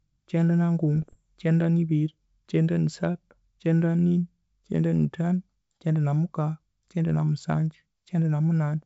kyenda na nguma, kyenda ni biri, kyenda ni sathu, kyenda nini, kyenda ni thanu, kyenda na mukagha, kyenda na musangyu, kyenda na munani,